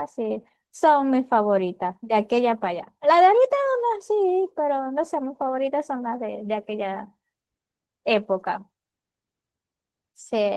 sí, son mis favoritas, de aquella para allá. La de ahorita no, sí, pero no sé, mis favoritas son las de, de aquella época. Sí.